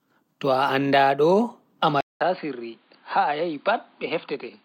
To a andaado, a marata sirri, ha a yehi pat be heftete.